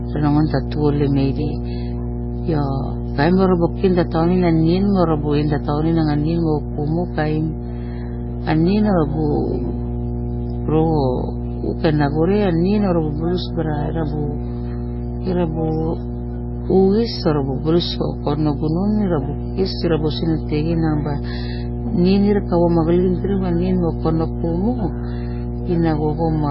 nonogoon ka tuat maide yo kaim mara bule mia nien muru en tongsnin a nien a kumu kaim a nien abu ruxu aur ke ngo re urixin vosik bara ira uxis bulu ko toxon a gunon toxis tereba niningin kava maga ling ba mo tongon ma